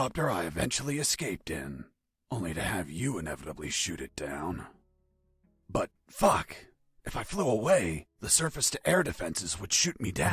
I eventually escaped in, only to have you inevitably shoot it down. But fuck! If I flew away, the surface to air defenses would shoot me down.